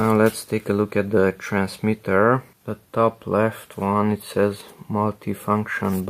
now let's take a look at the transmitter the top left one it says multifunction